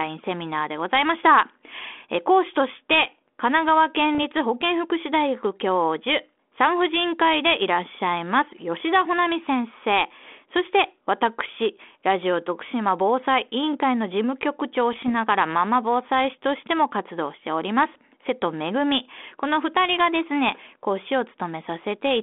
インセミナーでございました。え講師として神奈川県立保健福祉大学教授、産婦人科医でいらっしゃいます、吉田穂波先生。そして、私、ラジオ徳島防災委員会の事務局長をしながら、ママ防災士としても活動しております。瀬戸めぐみ。この二人がですね、講師を務めさせてい